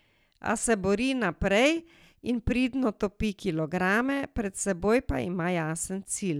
A se bori naprej in pridno topi kilograme, pred seboj pa ima jasen cilj.